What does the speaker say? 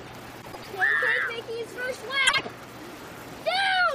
Pancake making his first lap. Down!